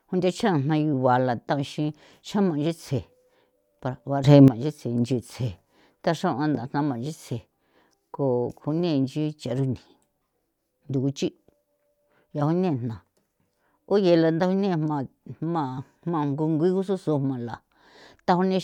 junthacha jna yugua la thaxin xa manchitse para bachre jma nchise nchitse tha xrao'a ndajna jma nchitse ko kjune nchi cha runthe ntho guchi' ya ne jna uyela ntha ne'a jma jma jma ngo ngigu susu jma la tha unexa